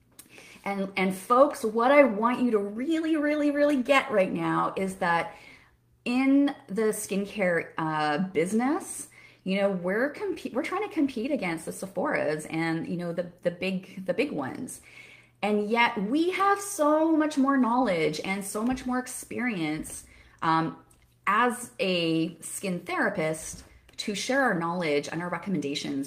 And and folks, what I want you to really, really, really get right now is that in the skincare uh, business, you know we're compete we're trying to compete against the Sephora's and you know the the big the big ones. And yet we have so much more knowledge and so much more experience um, as a skin therapist to share our knowledge and our recommendations